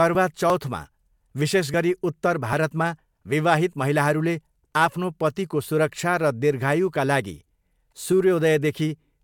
करवा चौथमा, विशेष गरी उत्तर भारतमा विवाहित महिलाहरूले आफ्नो पतिको सुरक्षा र दीर्घायुका लागि सूर्योदयदेखि